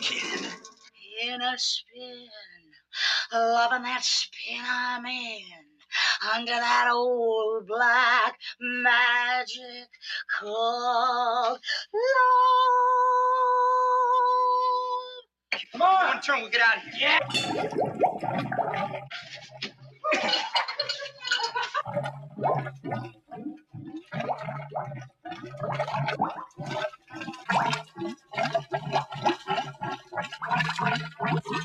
spin, loving that spin I'm in, under that old black magic called love. Come on! One turn, we'll get out of here. Yeah.